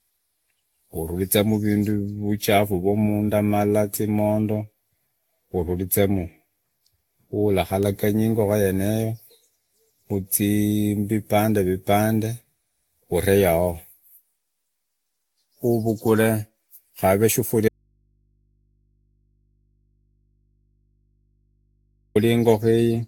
uvulize mu ruchafu rwa zindaa malaa zimondo uvulizemu uulakaganya ingonoo yeneyo uzii mripanderipande uree yahoo uvukule shifuria uvugule ingohoo ii